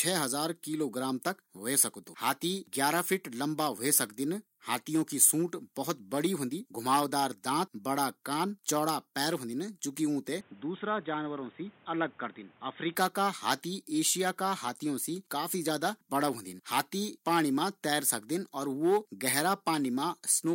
छ हजार किलो तक ह्वे सकदु, हाथी ग्यारह फिट लम्बा ह्वे सकदिन, हाथियों की सूंड बहुत बड़ी होंदी घुमावदार दाँत बड़ा कान चौड़ा पैर